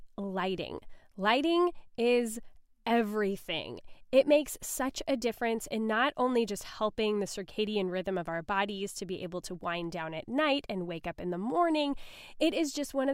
lighting. Lighting is everything. It makes such a difference in not only just helping the circadian rhythm of our bodies to be able to wind down at night and wake up in the morning, it is just one of